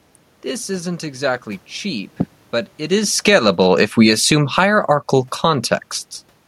This isn't exactly cheap, but it is scalable if we assume hierarchical contexts.